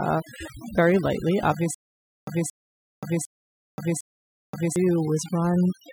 uh, very lightly, obviously. do was run